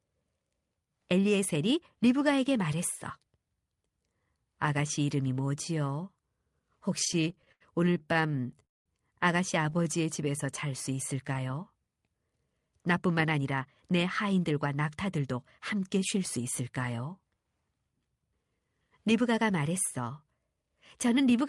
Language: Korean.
엘리에셀이 리브가에게 말했어. 아가씨 이름이 뭐지요? 혹시 오늘 밤 아가씨 아버지의 집에서 잘 수 있을까요? 나뿐만 아니라 내 하인들과 낙타들도 함께 쉴 수 있을까요? 리브가가 말했어. 저는